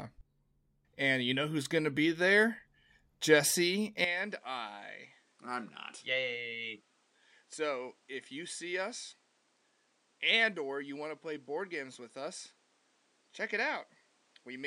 And you know who's going to be there? Jesse and I. I'm not. Yay. So if you see us and or you want to play board games with us, check it out. We may